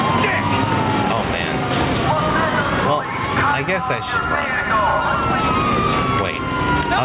Oh, man. Well, I guess I should run. Wait. I'll